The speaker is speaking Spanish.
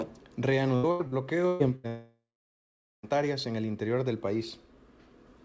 Reanudó el bloqueo y emprendió complementarias en el interior del país.